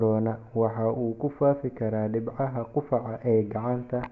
corona waxa uu ku faafi karaa dhibcaha qufaca ee gacanta.